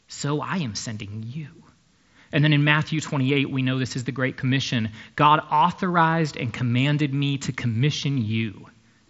so I am sending you. And then in Matthew 28, we know this is the Great Commission. God authorized and commanded me to commission you.